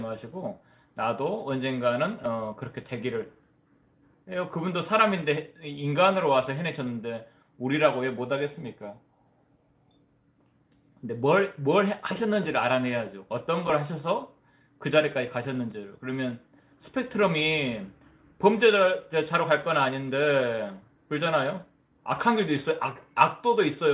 마시고 나도 언젠가는 어, 그렇게 되기를 예, 그분도 사람인데 인간으로 와서 해내셨는데 우리라고 왜 못하겠습니까? 근데 뭘, 뭘 하셨는지를 알아내야죠. 어떤 걸 하셔서 그 자리까지 가셨는지를 그러면 스펙트럼이 범죄자로 갈 건 아닌데 그러잖아요 악한 길도 있어요 악, 악도도 있어요